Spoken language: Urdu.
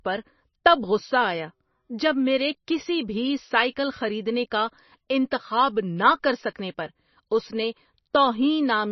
پر تب غصہ آیا جب میرے کسی بھی سائیکل خریدنے کا انتخاب نہ کر سکنے پر اس نے توہین